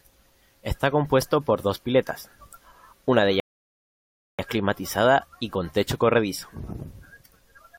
Está compuesto por dos piletas, una de ellas climatizada y con techo corredizo.